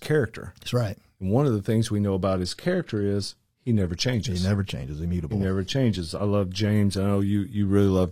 character. That's right. And one of the things we know about his character is he never changes. He never changes. Immutable. He never changes. I love James. I know you you really love